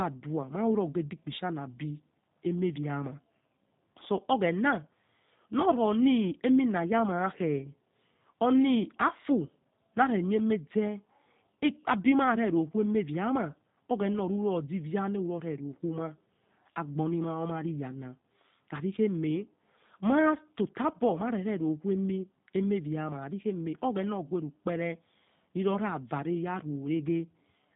hiayohia limagbodi kpi shav le eme yaura. so ogh-ena no re milaya ma khe afu lere miaze a big mairero khue enieyama omahiyala. khaci kheme maitota rere khueone yalo nah ofhena oighuere ghue mere loya vare rueghe